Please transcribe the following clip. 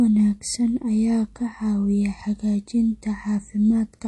wanaagsan ayaa ka caawiya hagaajinta caafimaadka